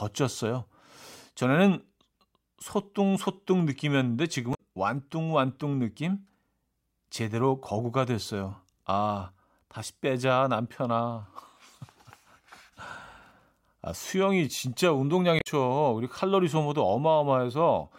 더 쪘어요. 전에는 소뚱소뚱 느낌이었는데 지금은 완뚱완뚱 느낌? 제대로 거구가 됐어요. 아, 다시 빼자, 남편아. 아, 수영이 진짜 운동량이 많죠. 우리 칼로리 소모도 어마어마해서